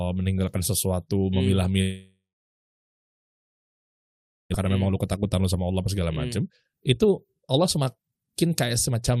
meninggalkan sesuatu, hmm. memilah-milah karena hmm. memang lo ketakutan lo sama Allah apa segala hmm. macem, hmm. itu Allah semakin kayak semacam